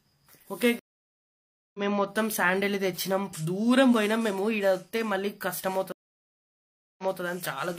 okay మేము మొత్తం sand వెళ్ళి తెచ్చినాం దూరం పోయినాం మేము వస్తే మళ్ళీ కష్టం అని చాలా